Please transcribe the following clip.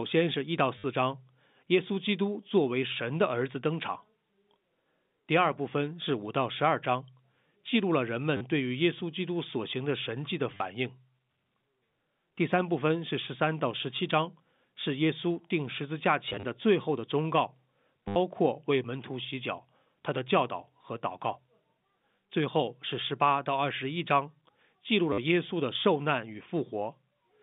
先是一到四章，耶稣基督作为神的儿子登场。第二部分是五到十二章，记录了人们对于耶稣基督所行的神迹的反应。第三部分是十三到十七章，是耶稣定十字架前的最后的忠告，包括为门徒洗脚、他的教导和祷告。最后是十八到二十一章。记录了耶稣的受难与复活，